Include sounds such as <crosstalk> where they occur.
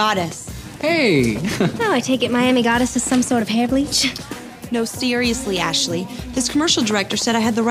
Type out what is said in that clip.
Goddess. Hey. <laughs> oh, I take it Miami Goddess is some sort of hair bleach? No, seriously, Ashley. This commercial director said I had the